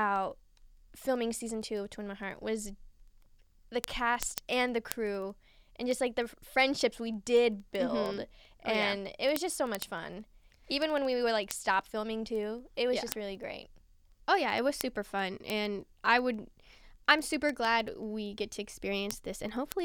about filming season two of Twin My Heart was the cast and the crew and just like the friendships we did mm-hmm. build. Mm-hmm. Oh, and yeah. it was just so much fun. Even when we were like stop filming too, it was yeah. just really great. Oh yeah, it was super fun and I would I'm super glad we get to experience this and hopefully